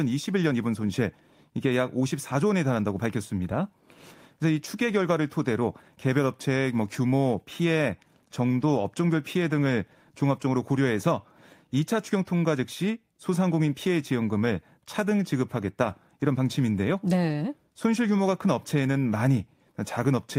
2021년 입은 손실 이게 약 54조 원에 달한다고 밝혔습니다. 그래서 이 추계 결과를 토대로 개별 업체뭐 규모, 피해, 정도, 업종별 피해 등을 종합적으로 고려해서 2차 추경 통과 즉시 소상공인 피해 지원금을 차등 지급하겠다 이런 방침인데요. 네. 손실 규모가 큰 업체에는 많이, 작은